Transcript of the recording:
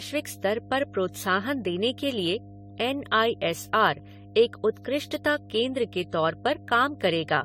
वैश्विक स्तर पर प्रोत्साहन देने के लिए एन आई एस आर एक उत्कृष्टता केंद्र के तौर पर काम करेगा।